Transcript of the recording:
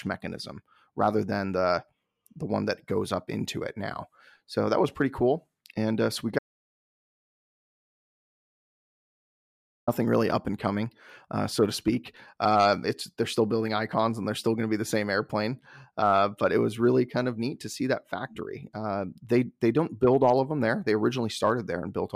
mechanism rather than the the one that goes up into it now. So that was pretty cool. And uh, so we got nothing really up and coming, uh, so to speak. Uh, it's they're still building icons and they're still going to be the same airplane. Uh, but it was really kind of neat to see that factory. Uh, they they don't build all of them there. They originally started there and built